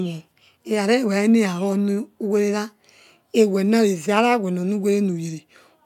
more exhamestere nens vornuwerers eweneri ezars wenonuvere mugene